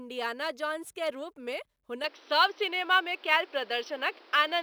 Indiana जोन्सकेँ रूपमे हुनक सभ सिनेमामे कयल प्रदर्शनक आनन्द